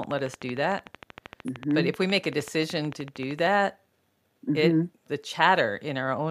let us do that. Mm-hmm. But if we make a decision to do that, mm-hmm. it the chatter in our own